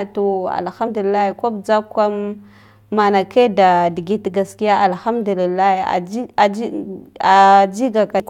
to alhamdullillahi koɓ tzak kam manake da digit gaskiya alhadullillah aji, aji, aa jigaka